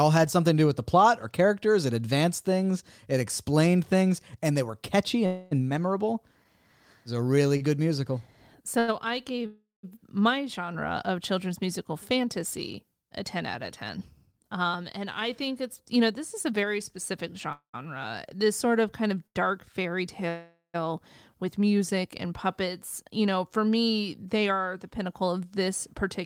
all had something to do with the plot or characters. It advanced things, it explained things, and they were catchy and memorable. It was a really good musical. So I gave my genre of children's musical fantasy a ten out of ten. Um, and I think it's, you know, this is a very specific genre, this sort of kind of dark fairy tale with music and puppets. You know, for me, they are the pinnacle of this particular